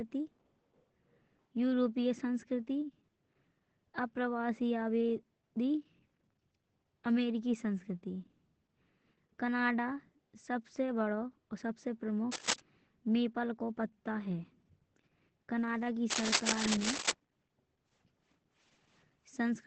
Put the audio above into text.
यूरोपीय संस्कृति अप्रवासी अबादी अमेरिकि संस्कृती। कनाड़ा सबसे बड़ो और सबसे प्रमुख पीपल को पता है। कनाड़ा की सरकार ने संस्कृती